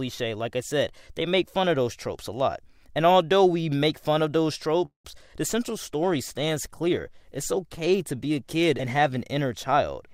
cliche, like I said, they make fun of those tropes a lot. And although we make fun of those tropes, the central story stands clear. It's okay to be a kid and have an inner child.